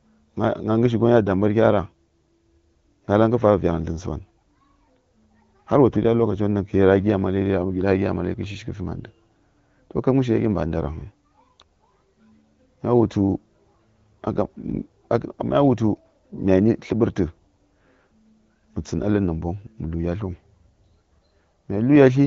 gna ghəshi gon ya dambarki a ra nga:laŋ ka fara vyarghən dləŋsəwan har wo tuli a lokaci won ɗaŋ kayel raghə gi a malari raghə gi a malari kə shi shi kə fi ma:ndə toh kab ghəshi gya gin ba a ndaraŋ mya wutu a kam a kam mya wutu myani tləɓərtə mə tsən a ləb namboŋ mə lu: yatlwom mya luyatli